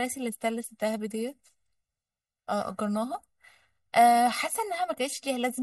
كراسي الستانلس الدهب ديت اه أجرناها آه حاسة إنها ما كانتش ليها لازمة